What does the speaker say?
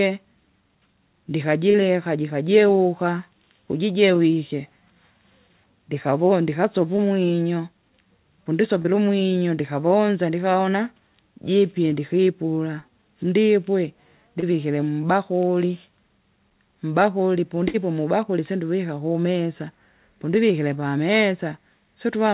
ndikajileka jikajeuka ujijewike, ndikavo ndikasopa umwinyo, pundisopile umwinyo ndikavonza ndikaona, jipye ndikipula, ndipwe, ndivikire mubakuri, mbakuri pundipo mubakuri sinduvika kumesa, pondivikire pamesa, syotuwange